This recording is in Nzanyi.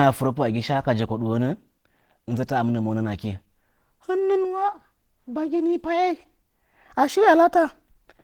a furpwangi shaa ka jeko ɗuwonə? Ɨnzətəa mɨnə monən, hɨn nɨn wa bagi pa yai ashi yalata